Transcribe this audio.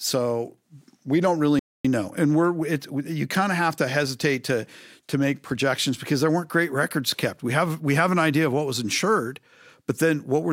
So we don't really know, and we're it, you kind of have to hesitate to to make projections because there weren't great records kept. We have we have an idea of what was insured, but then what were